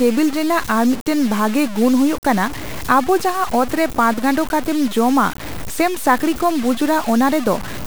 table ᱨᱮᱱᱟᱝ ᱟᱨ ᱢᱤᱫᱴᱮᱱ ᱵᱷᱟᱜᱮ ᱜᱩᱱ ᱦᱩᱭᱩᱜ ᱠᱟᱱᱟ ᱟᱵᱚ ᱡᱟᱦᱟᱸ ᱚᱛᱨᱮ ᱯᱟᱴᱜᱟᱱᱰᱚ ᱠᱟᱛᱮᱢ ᱡᱚᱢᱟ ᱥᱮᱢ ᱥᱟᱠᱲᱤ ᱠᱚᱢ ᱵᱩᱡᱩᱨᱟ ᱚᱱᱟ ᱨᱮᱫᱚ